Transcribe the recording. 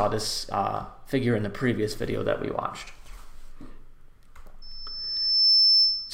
this uh, figure in the previous video that we watched. So